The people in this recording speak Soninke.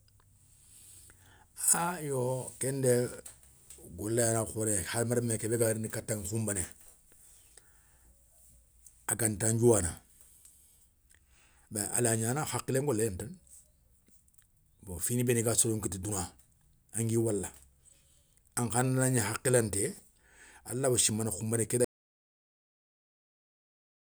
Yo kendé golé yani a khoré hadama remme ké bé ga rini kataŋa khounbané, aganta ndiouwana ben alaya gnana hakhilen golé gnani tane, bon finou benou ga soron kita douna angui wala ankha ndagna hakhilanté, a lawa simana khoumbané ké lawi